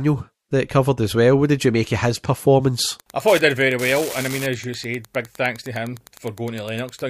Daniel, that covered as well. What did you make of his performance? I thought he did very well, and I mean, as you said, big thanks to him for going to Lennoxtown